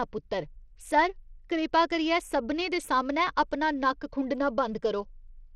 पुत्तर। सर, कृपा करियै सभनें दे सामनै अपना नक्क खुंडना बंद करो।